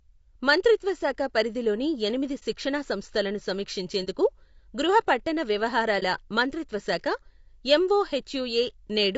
మంత్రిత్వ శాఖ పరిధిలోని ఎనిమిది శిక్షణా సంస్థలను సమీక్షించేందుకు గృహ పట్టణ వ్యవహారాల మంత్రిత్వ శాఖ ఎంఒహెచ్యుఎ నేడు